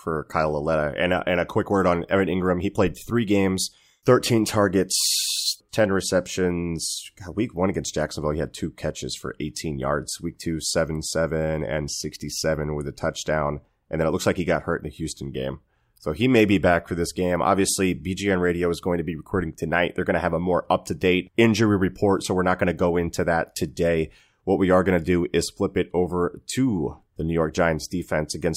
for Kyle Lauletta. And a, uh, and a quick word on Evan Engram. He played three games, thirteen targets, ten receptions. God, week one against Jacksonville, he had two catches for eighteen yards. Week two, seven seven and sixty seven with a touchdown. And then it looks like he got hurt in the Houston game. So he may be back for this game. Obviously, BGN Radio is going to be recording tonight. They're going to have a more up to date injury report. So we're not going to go into that today. What we are going to do is flip it over to the New York Giants defense against